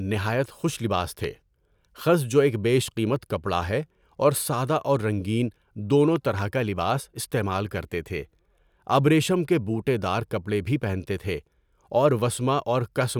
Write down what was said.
نہایت خوش لباس تھے، خز جو ایک بیش قیمت کپڑا ہے اور سادہ اور رنگین دونوں طرح کا لباس استعمال کرتے تھے، ابریشم کے بوٹے دار کپڑے بھی پہنتے تھے اور وسمہ اور کثم